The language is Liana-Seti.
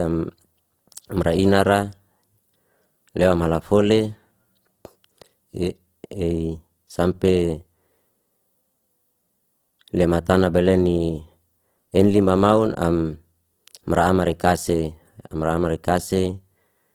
am- amra inara, leo am malafole ei sampe lematana beleni enli mamaun, am amra ra kase amra ra kase.